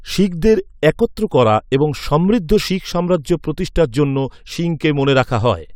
শিখদের একত্র করা এবং সমৃদ্ধ শিখ সাম্রাজ্য প্রতিষ্ঠার জন্য সিংকে মনে রাখা হয়।